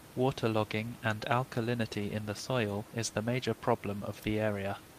Water logging and alkalinity in the soil is the major problem of the area.